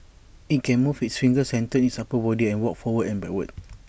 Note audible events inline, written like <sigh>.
IT can move its fingers and turn its upper body and walk forward and backward <noise>